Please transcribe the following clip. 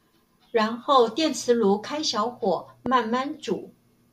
然後電磁爐開小火慢慢煮